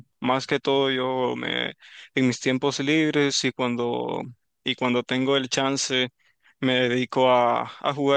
Más que todo, yo me en mis tiempos libres y cuando y cuando tengo el chance me dedico a, a jugar